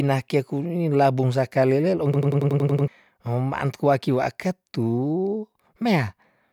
mpinake labung sakalele longkei mbaaantu waki waakettu mea-